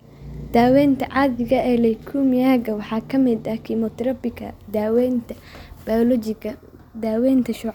Daawaynta caadiga ah ee leukemia-ga waxaa ka mid ah kiimoterabiga, daaweynta bayoolojiga, daawaynta